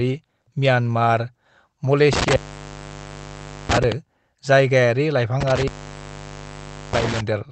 Myanmar, मलेशियाआरि जायगायारि लाइफांआरि गलाय-मोनदेर